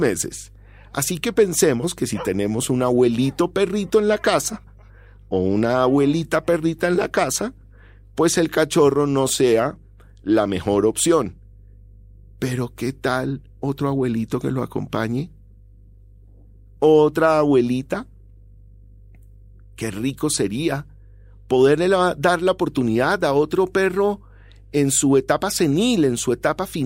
meses. Así que pensemos que si tenemos un abuelito perrito en la casa, o una abuelita perrita en la casa, pues el cachorro no sea la mejor opción. Pero ¿qué tal otro abuelito que lo acompañe? ¿Otra abuelita? Qué rico sería poderle dar la oportunidad a otro perro en su etapa senil, en su etapa